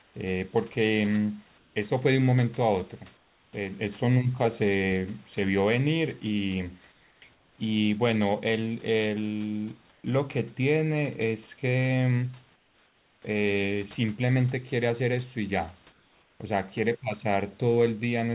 eh, porque mm, eso fue de un momento a otro. Eh, eso nunca se, se vio venir y, y bueno, el, lo que tiene es que eh, simplemente quiere hacer esto y ya. O sea, quiere pasar todo el día en